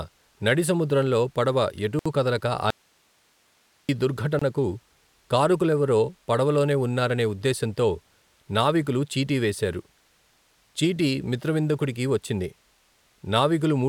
నడిసముద్రంలో పడవ ఎటూ కదలక ఈ దుర్ఘటనకు కారకులెవరో పడవలోనే వున్నారనే ఉద్దేశంతో నావికులు చీటీ వేశారు. చీటీ మిత్రవిందకుడికి వచ్చింది. నావికులు